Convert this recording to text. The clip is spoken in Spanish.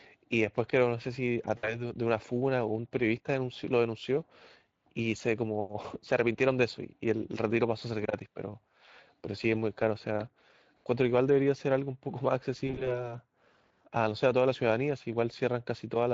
Y después creo, no sé si a de, de una funa o un periodista denunció- lo denunció y se como se arrepintieron de eso y, y el retiro pasó a ser gratis, pero, pero sí es muy caro. O sea, encuentro que igual debería ser algo un poco más accesible a, a, no sé, a toda la ciudadanía, si igual cierran casi toda la